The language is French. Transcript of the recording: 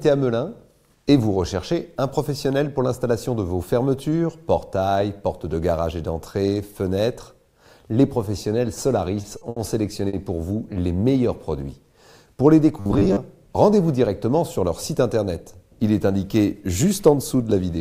à Melun et vous recherchez un professionnel pour l'installation de vos fermetures, portails, portes de garage et d'entrée, fenêtres. Les professionnels Solaris ont sélectionné pour vous les meilleurs produits. Pour les découvrir, rendez-vous directement sur leur site internet. Il est indiqué juste en dessous de la vidéo.